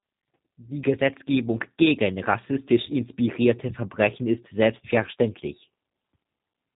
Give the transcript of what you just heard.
Die Gesetzgebung gegen rassistisch inspirierte Verbrechen ist selbstverständlich.